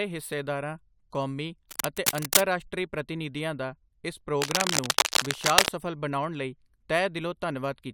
ਹਿੱਸੇਦਾਰਾਂ, ਕੌਮੀ ਅਤੇ ਅੰਤਰਰਾਸ਼ਟਰੀ ਪ੍ਰਤੀਨਿਧੀਆਂ ਦਾ ਇਸ ਪ੍ਰੋਗਰਾਮ ਨੂੰ ਵਿਸ਼ਾਲ ਸਫ਼ਲ ਬਣਾਉਣ ਲਈ ਤਹਿ ਦਿਲੋਂਧੰਨਵਾਦ